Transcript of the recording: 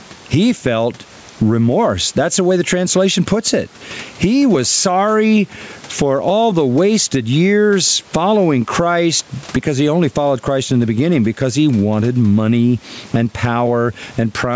He felt remorse. That's the way the translation puts it. He was sorry for all the wasted years following Christ because he only followed Christ in the beginning because he wanted money and power and